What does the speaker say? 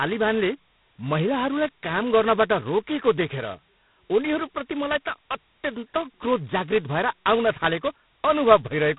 तालिबानले महिलाहरूलाई काम गर्नबाट रोकेको देखेर उनीहरूप्रति मलाई त अत्यन्त क्रोध जागृत भएर आउन थालेको अनुभव भइरहेको